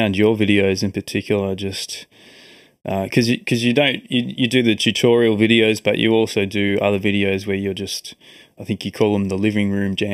found your videos in particular just because uh, because you, you, don't you, you do the tutorial videos, but you also do other videos where you're just I think you call them the living room